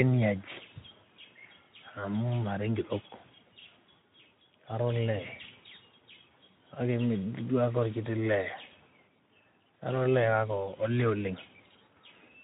eniaji amu mara enkitok, kara olee kake mme dii duo ake olkiti lee. Kara olee kake olee oleng.